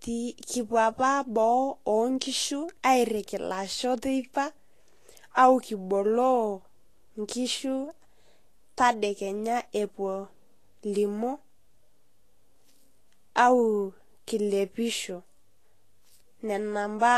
kitii kipoo apaa boo enkishuu airikii laishoo pee ipaak kiboloo nkishuu tadee kenyaa epoo limoo au kilepishoo nena baya